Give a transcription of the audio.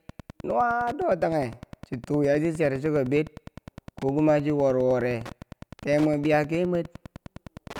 nuwa dotanghe chitu chi cherchuko ber kokuma chiworwore temobiya kemer